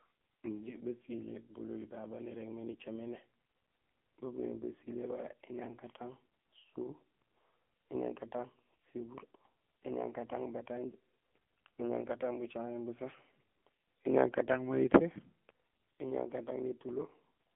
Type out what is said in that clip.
Injé basilé bololi babu baan irégmé icaméné bo boomé basilé bara éñankatang suu, éñankatang sibuur, éñankatang batanj, éñankatang bucaŋéén busa, éñankatang mayitee, éñankatang nétulo,